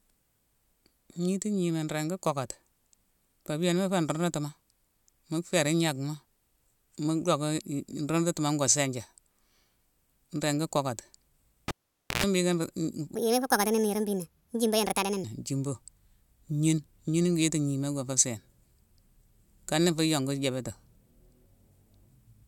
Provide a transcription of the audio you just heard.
Ngniti ngnima nringhi kokoti. Pabia ni mu fé nrundutuma, mu féri ngnackma, mu docké i- i- nrundutima ngo sinjé, nringi kokotu. mbhiiké ru- n- n- yéma ifu kokotini niirone mbina: njiibo yéne nruu tadanini, mjiibo, ngnine. Ngnine gwiiti gnima ngo fé sééne. Nkana nfu yongu jabétima.